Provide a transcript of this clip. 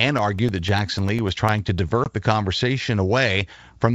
and argued that Jackson Lee was trying to divert the conversation away from the